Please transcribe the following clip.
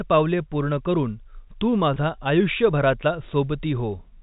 पावले पूर्ण करून, तू माझा आयुष्यभराचा सोबती हो.